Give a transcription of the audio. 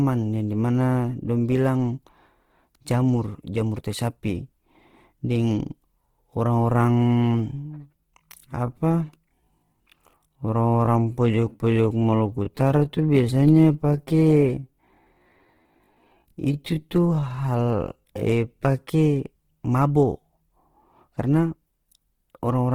tanaman yang di mana dong bilang jamur jamur tai sapi deng orang-orang apa orang-orang pojok pojok maluku utara tu biasanya pake itu tu hal e pake mabo karna orang-orang